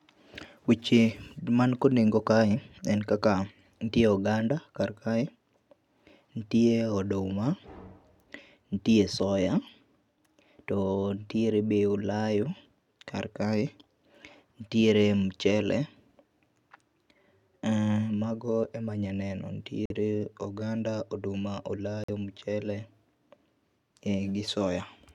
Weche mani kod nengo kae, en kaka, nitie oganda karkae, nitie oduma, nitie soya, to nitiere be olayo karkae. Nitiere mchele[um] mago ema anyalo neno. Nitiere oganda, oduma, olayo, mchele, gi soya.